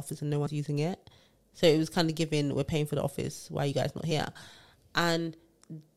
office and no one's using it. So it was kind of given, we're paying for the office. Why are you guys not here? And